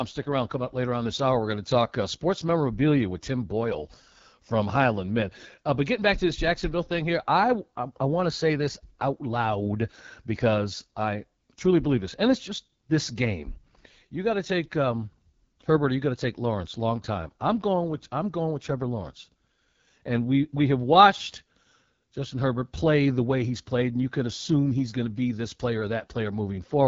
Stick around. Coming up later on this hour, we're going to talk uh, sports memorabilia with Tim Boyle from Highland Mint. Uh, but getting back to this Jacksonville thing here, I, I, I want to say this out loud because I truly believe this. And it's just this game. You got to take um, Herbert, you got to take Lawrence long time. I'm going with I'm going with Trevor Lawrence and we we have watched Justin Herbert play the way he's played, and you can assume he's going to be this player or that player moving forward.